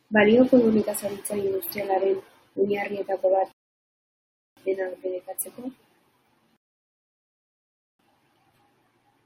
Balioko du nekazaritza industrialaren oinarrietako bat dena debekatzeko?